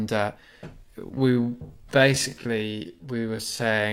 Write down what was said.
uh, we basically we were saying